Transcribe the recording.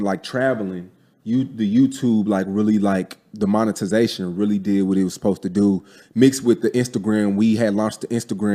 like traveling. You the YouTube like really like the monetization really did what it was supposed to do. Mixed with the Instagram, we had launched the Instagram.